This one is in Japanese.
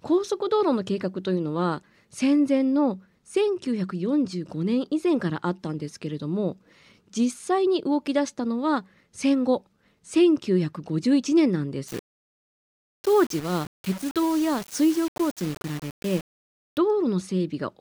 高速道路の計画というのは戦前の1945年以前からあったんですけれども実際に動き出したのは戦後1951年なんです当時は鉄道や水上交通に比べて道路の整備が